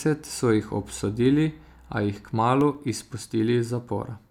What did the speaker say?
so jih obsodili, a jih kmalu izpustili iz zapora.